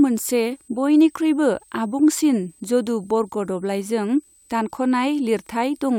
मोनसे बयनिख्रुइबो आबुंसिन जदु बर्ग दब्लायजों दानख'नाय लिरथाय दङ'।